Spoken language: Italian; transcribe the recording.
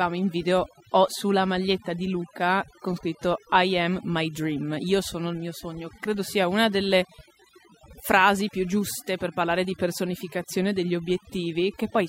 in video, ho sulla maglietta di Luca con scritto I am my dream, io sono il mio sogno, che credo sia una delle frasi più giuste per parlare di personificazione degli obiettivi che poi